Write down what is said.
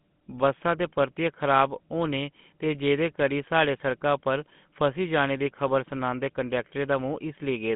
बस्सा दे परतियै खराब होने ते जेह्दे करी साढ़े सड़का पर फसी जाने दी खबर सनांदे कंडक्टरै दा मूंह् हिस्सली